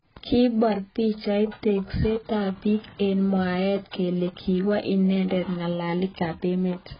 Kibor pichait takset ab bik eng mwaet kele kiwek inendet ngalalik ab emet.